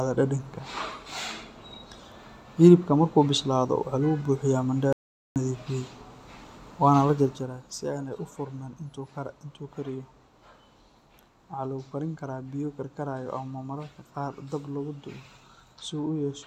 dhadhanka. Hilibka markuu bislaado, waxaa lagu buuxiyaa mindhicirkii nadiifiyay, waxaana la xiraa labada af si aanay u furmin intuu kariyo. Waxaa lagu karin karaa biyo lagu karkariyo ama mararka qaar dab lagu dubo si uu u yeesho